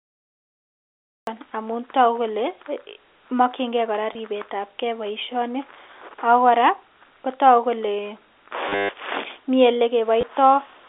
amun togu kole mokinge kora ripet ab ke boisioni ago kora kotogu kole mi ele keboito